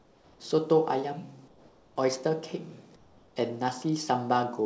Soto Ayam Oyster Cake and Nasi Sambal